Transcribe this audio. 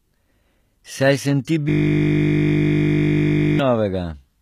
Saj sem ti novega.